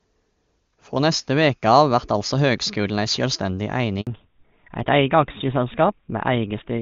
Frå neste veke av vert altså høgskulen ei sjølvstendig eining , eit eige aksjeselskap med eige